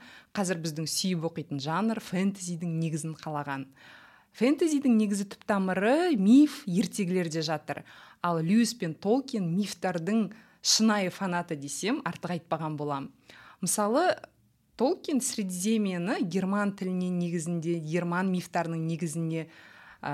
қазір біздің сүйіп оқитын жанр фэнтезидің негізін қалаған фэнтезидің негізі түп тамыры миф ертегілерде жатыр ал льюис пен толкин мифтардың шынайы фанаты десем артық айтпаған болам. мысалы толкин средиземьені герман тіліне негізінде герман мифтарының негізіне